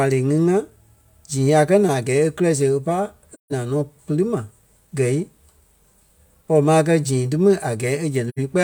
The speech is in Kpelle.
ɓare ŋí ŋa zîi a kɛ̀ naa a gɛɛ e kirɛ siɣe e pai nanɔ̂ɔ pili ma gɛ̂i pɔri ma a kɛ̀ zîi tí ma a gɛɛ e zɛŋ mii kpɛɛ